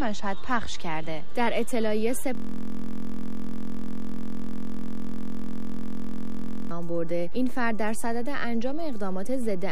مشهد پخش کرده. در اطلاعیه سپاه نام برده این فرد در صدد انجام اقدامات ضد